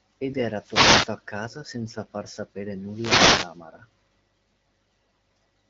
Ed era tornato a casa senza far sapere nulla a Tamara.